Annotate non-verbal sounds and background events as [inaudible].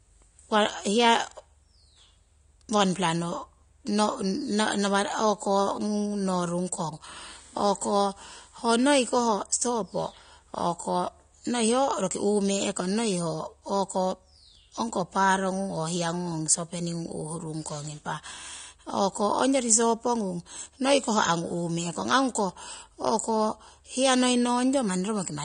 ho hiya wanpla no o'ko ngnung norungkong o'ko ho noi [unintelligible] o'ko ho sopo noi ho roki uumee'kong, noi ho ongkoh paaro ngung oo ong hiya sospeni uuhurung kong. Impa ongyori sopo ngung noi ko angu uume'ekong. Angu ko o'ko hiya noi nongyo manni romoki